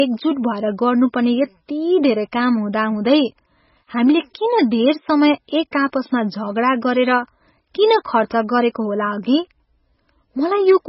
एकजुट भएर गर्नुपर्ने यति धेरै काम हुँदाहुँदै, हामीले किन धेर समय एकआपससँग झगडा गरेर किन खर्च गरेको होला हगि? मलाई यो